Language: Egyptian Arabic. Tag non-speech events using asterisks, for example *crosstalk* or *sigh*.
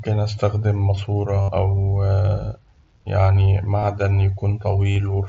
أستخدم ماسورة يعني *hesitation* معدن يكون طويل